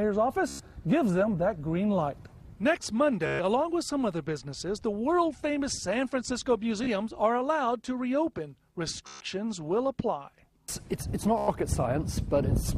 mayor's office gives them that green light. Next Monday, along with some other businesses, the world-famous San Francisco museums are allowed to reopen. Restrictions will apply. It's, it's, it's not rocket science, but it's,